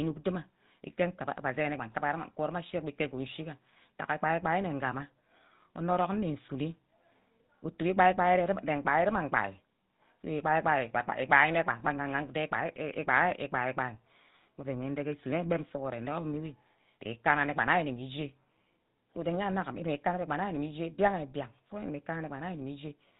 irem sughuren ari-reme ayourghu meinim ke enick anwe biakpan amme abbe mme anir enick-nick kerimbe banna abbe nna arem odom inep-inep igu chi guru amang mme erem ouen, akana imeren agbe, akana eyen m biakpan ke euuro akana ubaghara